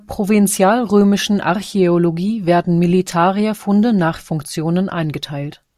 Provinzialrömischen Archäologie werden Militaria-Funde nach Funktionen eingeteilt.